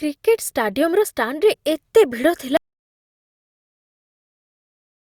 cricket ଷ୍ଟାଡିୟମର ଷ୍ଟାଣ୍ଡରେ ଏତେ ଭିଡ଼ ଥିଲା